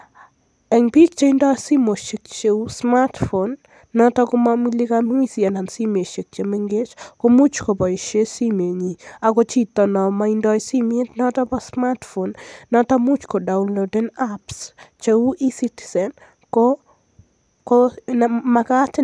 en biik chetinye smartphone mo mulika mwizi akomo simoisiek chemengech komuch chito koboisien simenyin ako chito nemoinye smartphone el much kodownloaden app nebo eCitizen komagat